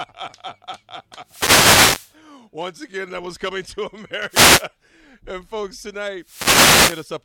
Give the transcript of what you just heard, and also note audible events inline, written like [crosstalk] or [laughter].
Once again, that was coming to [laughs] America. And folks, tonight you can hit us up